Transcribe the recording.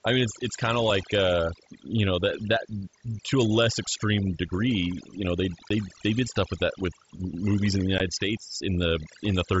I mean, it's it's kind of like uh, you know that that to a less extreme degree, you know they they they did stuff with that with movies in the United States in the in the 30s,